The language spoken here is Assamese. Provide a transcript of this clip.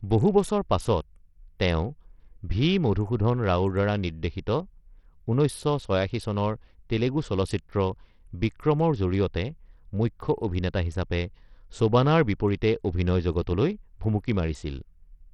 বহু বছৰ পাছত, তেওঁ ভি মধুসূদন ৰাওৰ দ্বাৰা নিৰ্দ্দেশিত ১৯৮৬ চনৰ তেলেগু চলচ্চিত্ৰ বিক্ৰমৰ জৰিয়তে মুখ্য অভিনেতা হিচাপে সোবানাৰ বিপৰীতে অভিনয় জগতলৈ ভুমুকি মাৰিছিল।